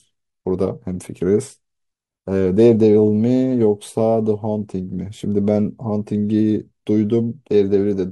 Burada hemfikiriz. Ee, Daredevil mi yoksa The Haunting mi? Şimdi ben Haunting'i duydum. Daredevil'i de